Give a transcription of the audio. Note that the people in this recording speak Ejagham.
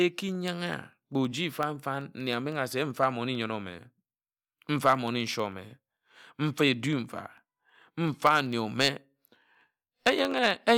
eki yan̄ kpe oji fan̄ fan̄ nne a mengha se mfa mmone-nyen ōme mfa mmone nshóme mfa edu mfa mfa nne ōme eyenghe